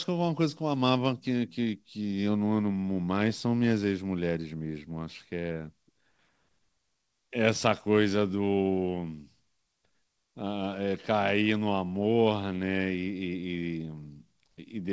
que alguma coisa que eu amava que, que, que eu não amo mais são minhas ex-mulheres mesmo. Acho que é essa coisa do ah, é, cair no amor, né? E, e, e, e